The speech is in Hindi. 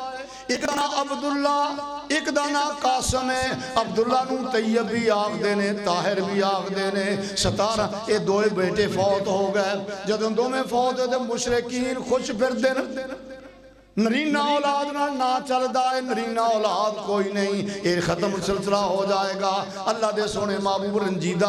एक का ना अब्दुल्ला एक का कासम है अब्दुल्ला तैयब भी आखते ने ताहिर भी आखते ने सतारा ये दो बेटे फौत हो गए जो दोवें फौत होते मुशरकीन खुश फिरते नरीना औलाद ना ना चलता है नरीना औलाद कोई नहीं ये खत्म सिलसिला हो जाएगा अल्लाह दे सोने महबूब रंजीदा